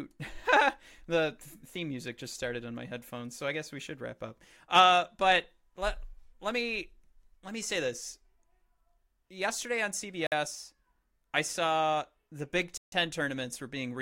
the theme music just started on my headphones, so I guess we should wrap up. Uh, but let let me let me say this. Yesterday on CBS, I saw the Big Ten tournaments were being